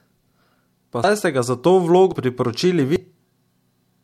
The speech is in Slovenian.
Pa saj ste ga za to vlogo priporočili